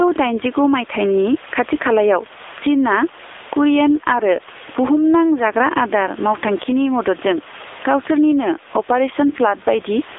दाइनजिगु माइथायनि खाथिखालायाव, चिनआ कुरियेन आरो बुहुमनां जाग्रा आदार मावथांखिनि मददजों गावसोरनिनो अपारेशन फ्लाड बायदि